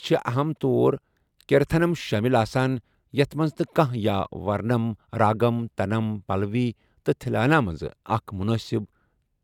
چھِ اَہم طور کیٖرتَھنم شٲمِل آسان، یَتھ منٛز نہ كانہہ یا ورنم، راگم، تَنم، پَلَوی تہٕ تِھلانہ منٛزٕ اَکھ مُنٲسِب